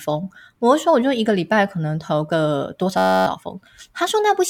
封，我说我就一个礼拜可能投个多少少封，他说那不